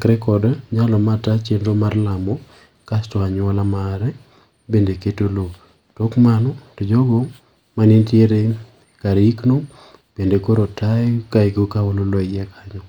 kod jalno matayo chenro mar lamo kasto anyuala mare bende keto lowo. Tok mano, to jogo mane nitiere kar iikno bende koro ka olo lowo eyi kanyo.